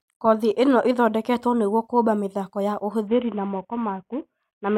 Kothi ĩno ĩthondeketwo nĩguo kũũmba mĩthako na ũhũthĩri na moko maaku na